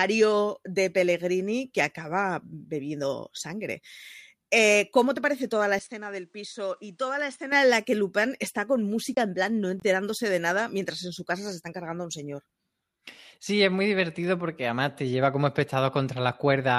sicario de Pellegrini que acaba bebiendo sangre. Eh, ¿Cómo te parece toda la escena del piso y toda la escena en la que Lupin está con música en plan no enterándose de nada mientras en su casa se están cargando a un señor? Sí, es muy divertido porque además te lleva como espectador contra las cuerdas